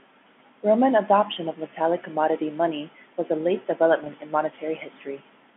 Roman adoption of metallic commodity money was a late development in monetary history.